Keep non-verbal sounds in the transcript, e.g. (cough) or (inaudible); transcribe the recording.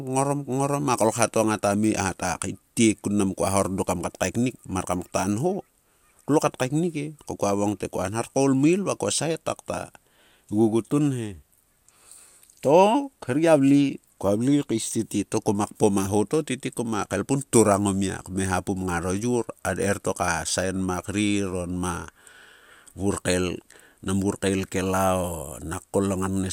kngorom kngorom a kolkha to ngata kaittie kun mnam kua hor dok kam kat kaeknik mar kam kta nho, klo kat kaeknik e, ko kua vokong te kua nhar tkaol maeil va kua sae te kta gugutun he. To khuer gia vle, kua vle kais tete, to koma kpom a ho to, tete koma kaelpun kturang o mia kmeha pum ngaro yor, (unintelligible) erieto ka sae nma krir o nam vur kael kelao, nak kol a ngannes